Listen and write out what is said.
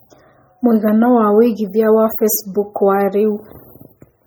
mũigana wa wĩĩgĩthĩa wa Facebook wa rĩũ